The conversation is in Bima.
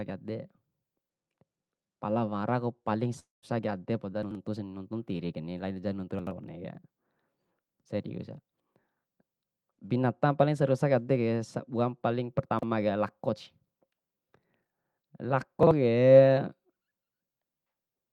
kaiade, pala waraku paling sarusa kai ade podasi nuntu kantirini laija nuntu lalone ke, serius. Binata paling sarusa kae ba adeku sabuampa paling pertama ka lako sih. lakoke